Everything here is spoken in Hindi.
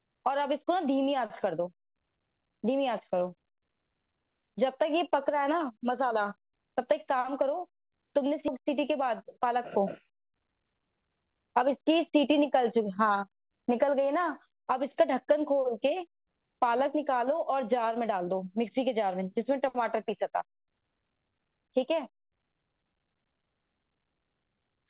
और अब इसको ना धीमी आंच कर दो धीमी आंच करो जब तक ये पक रहा है ना मसाला तब तक काम करो तुमने सीटी दो सीटी के बाद पालक को अब इसकी सीटी निकल चुकी हाँ निकल गई ना अब इसका ढक्कन खोल के पालक निकालो और जार में डाल दो मिक्सी के जार में जिसमें टमाटर पीसा था ठीक है